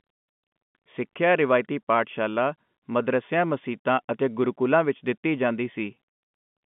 ਸਿੱਖਿਆ ਰਵਾਇਤੀ ਪਾਠਸ਼ਾਲਾ ਮਦਰਸਿਆਂ ਮਸੀਤਾਂ ਅਤੇ ਗੁਰੂਕੁਲਾਂ ਵਿਚ ਦਿੱਤੀ ਜਾਂਦੀ ਸੀ।